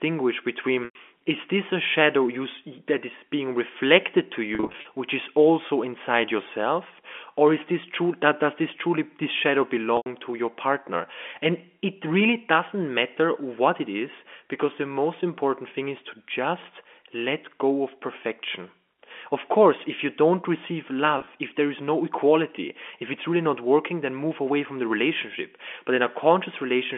distinguish between is this a shadow you, that is being reflected to you, which is also inside yourself, or is this true? That does this truly this shadow belong to your partner? And it really doesn't matter what it is, because the most important thing is to just let go of perfection. Of course, if you don't receive love, if there is no equality, if it's really not working, then move away from the relationship. But in a conscious relationship,